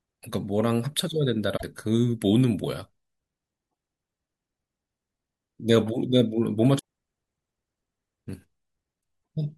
그러니까 뭐랑 합쳐줘야 된다라고 했는데 그 뭐는 뭐야? 내가 뭐 내가 뭘 못 맞출 응. 어,